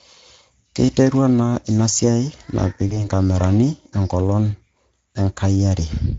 Keiterua ina siai napiki inkamerani enkolong' ekasi are